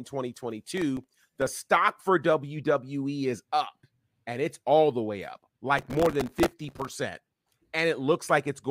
2022, the stock for WWE is up and it's all the way up, like more than 50% and it looks like it's